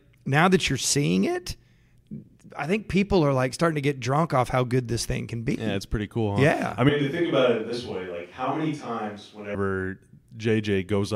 now that you're seeing it, I think people are like starting to get drunk off how good this thing can be. Yeah, it's pretty cool. Huh? Yeah. I mean, to think about it this way, like how many times whenever JJ goes